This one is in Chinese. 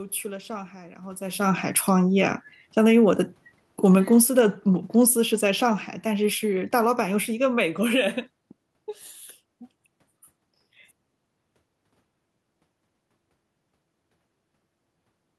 去了上海，然后在上海创业，相当于我的我们公司的母公司是在上海，但是是大老板又是一个美国人，